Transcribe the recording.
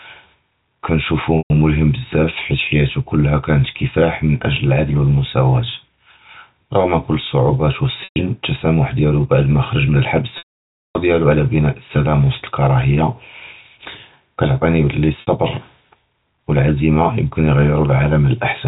כַנִּשּׁוּפוּ מַלְהֵם בְּזַבַּא חִית חַיָּתוּ כָּלָּה כִּפַּח מִן אֻגְ'ל אֶל-עַדְל וְאֶל-מֻסַאוּאַה. רַغְמ כֻּלּ אֶל-סְעֻובּוּת וְאֶל-סַגְ'ן, אֶל-תְּסַאמּוּח דִיָּאלוּ בְּאַחַד מִן אֻלְחַבְּס, דִיָּאלוּ עַל בְּנַאא אֶל-סָלַאם וְסְטְא אֶל-קִרַאה, כַתְּעְטִינִי בְּלִי אֶל-סְבְּר וְאֶל-עַזִימָה מֻכְדִירִין יְחַוּלוּ אֶל-עָלַם לֶאחְסַן.